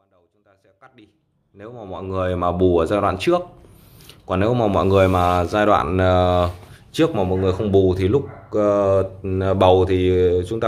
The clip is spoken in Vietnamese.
ban đầu chúng ta sẽ cắt đi nếu mà mọi người mà bù ở giai đoạn trước còn nếu mà mọi người mà giai đoạn ờ, trước mà mọi người không bù thì lúc ờ, bầu thì chúng ta